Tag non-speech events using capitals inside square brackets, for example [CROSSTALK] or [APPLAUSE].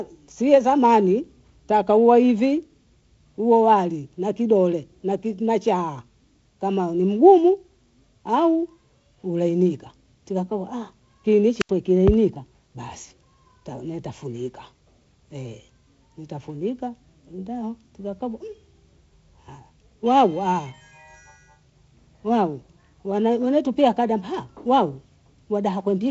sie zamani takaua hivi huo wali na kidole na kiki na chaa kama ni mgumu au ulainika, tilako [HESITATION] kilenishipiki lainika basi, [HESITATION] nitafunika [HESITATION] nitafunika ndaa tilakaga [HESITATION] [NOISE] wau [HESITATION] ninatupia kada [NOISE] wau wadaha gondika